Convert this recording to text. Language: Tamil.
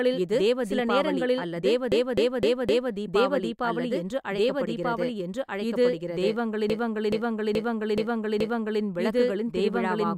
இது சில நேரங்களில் தேவதீபாவளி அல்லது தேவதீபாவளி என்று அழைக்கப்படுகிறது, இது தெய்வங்களின் விளக்குகளின் திருவிழாவாகும்.